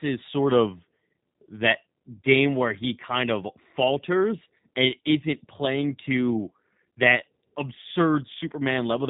is sort of that game where he kind of falters and isn't playing to that absurd Superman level